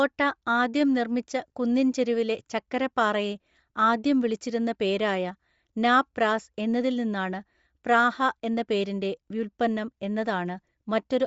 കോട്ട ആദ്യം നിർമ്മിച്ച കുന്നിൻ ചെരുവിലെ ചക്കരപ്പാറയെ ആദ്യം വിളിച്ചിരുന്ന പേരായ നാ പ്രാസ് എന്നതിൽനിന്നാണ് പ്രാഹ എന്ന പേരിൻെ വ്യുൽപന്നം എന്നതാണ് മറ്റൊരു